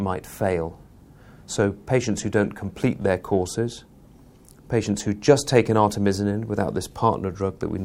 might fail. So patients who don't complete their courses, patients who just take an artemisinin without this partner drug that we